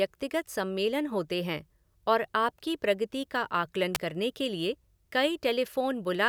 व्यक्तिगत सम्मेलन होते हैं और आपकी प्रगति का आकलन करने के लिए कई टेलीफ़ोन